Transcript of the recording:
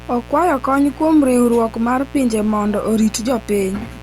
Okwayo kony kuom riwruok mar pinje mondo orit jopiny.